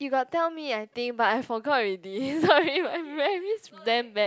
you got tell me I think but I forgot already sorry my memory's damn bad